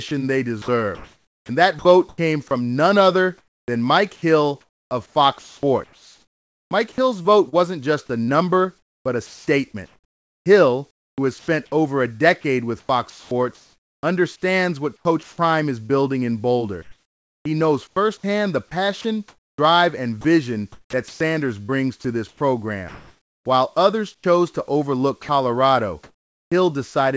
they deserve. And that vote came from none other than Mike Hill of Fox Sports. Mike Hill's vote wasn't just a number, but a statement. Hill, who has spent over a decade with Fox Sports, understands what Coach Prime is building in Boulder. He knows firsthand the passion, drive, and vision that Sanders brings to this program. While others chose to overlook Colorado, Hill decided